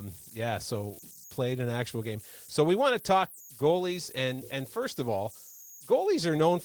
yeah, so played an actual game. So we want to talk goalies, and and first of all, goalies are known